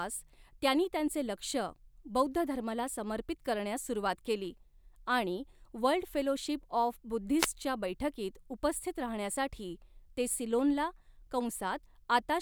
त्यांनी त्यांचे लक्ष बौद्ध धर्माला समर्पित करण्यास सुरुवात केली आणि वर्ल्ड फेलोशिप ऑफ बुद्धिस्टच्या बैठकीत उपस्थित राहण्यासाठी ते सिलोनला कंसात आता